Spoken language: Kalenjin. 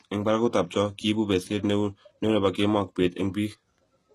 eng' barakutab cho, kiibu besiet neu nebo kemou ak beet eng' biik